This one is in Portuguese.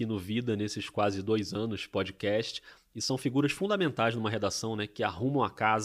no Vida, nesses quase dois anos podcast, e são figuras fundamentais numa redação, né? Que arrumam a casa,